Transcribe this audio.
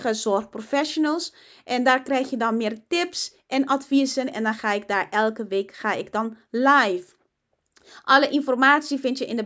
zorgprofessionals. En daar krijg je dan meer tips en adviezen. En dan ga ik daar elke week ga ik dan live. Alle informatie vind je in de